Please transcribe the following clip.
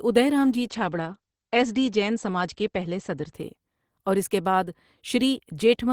ادے Ram ji Chhabra S D Jain سماج کے پہلے صدر تھے اور اس کے بعد شری جیٹھمل